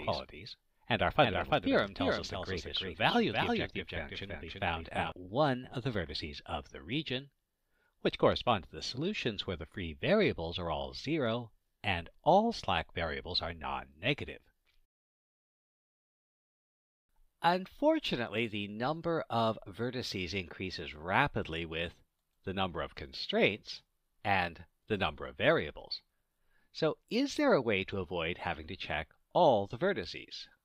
equalities, and our fundamental theorem tells us the greatest value of the objective function will be found at one of the vertices of the region, which correspond to the solutions where the free variables are all zero and all slack variables are non-negative. Unfortunately, the number of vertices increases rapidly with the number of constraints and the number of variables. So is there a way to avoid having to check all the vertices?